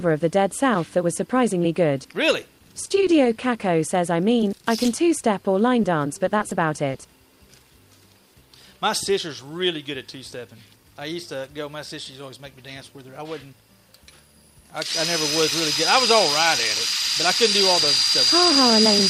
of the Dead South that was surprisingly good. Really? Studio Kako says I mean I can two-step or line dance, but that's about it. My sister's really good at two-stepping. I used to go. My sisters always make me dance with her. I wouldn't. I, I never was really good. I was all right at it, but I couldn't do all the. the Haha, Elaine's